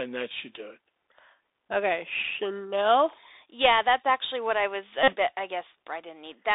and that should do it. Okay, Chanel. Yeah, that's actually what I was. I, be, I guess I didn't need.